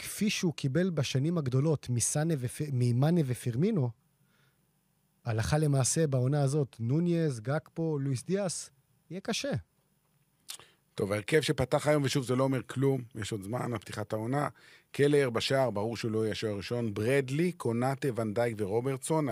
כפי שהוא קיבל בשנים הגדולות ופ... ממאנה ופרמינו, הלכה למעשה בעונה הזאת, נוניז, גקפו, לואיס דיאס, יהיה קשה. טוב, ההרכב שפתח היום, ושוב, זה לא אומר כלום, יש עוד זמן, הפתיחת העונה. קלר בשער, ברור שהוא לא יהיה השוער הראשון. ברדלי, קונאטה, ונדייק ורוברטסון,